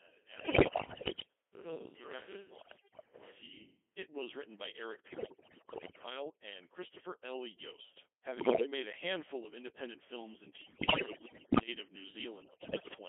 Anthony Hopkins. The film was directed by Taika Waititi it was written by Eric Pearson, Craig Kyle, and Christopher L. Yost. Having only made a handful of independent films and TV shows in his native New Zealand up to this point,